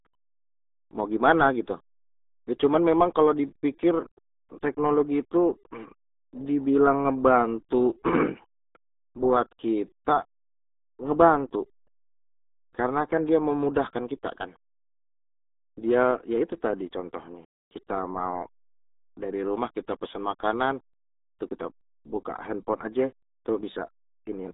mau gimana gitu, ya cuman memang kalau dipikir teknologi itu dibilang ngebantu buat kita ngebantu, karena kan dia memudahkan kita kan. dia ya itu tadi contohnya kita mau dari rumah kita pesen makanan tuh kita buka handphone aje tuh bisa ini,